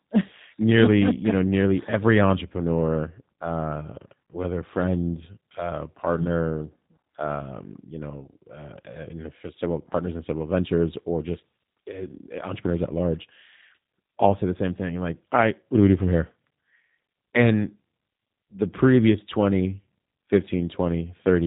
nearly, you know, nearly every entrepreneur uh, whether friend, uh, partner, um, you know, uh, for several partners in several ventures or just uh, entrepreneurs at large, all say the same thing like, all right, what do we do from here? And the previous 20, 15, 20, 30